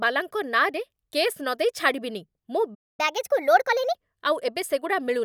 ବାଲାଙ୍କ ନାଁରେ କେସ୍ ନଦେଇ ଛାଡ଼ିବିନି, ମୋ' ବ୍ୟାଗେଜ୍‌କୁ ଲୋଡ୍ କଲେନି, ଆଉ ଏବେ ସେଗୁଡ଼ା ମିଳୁନି,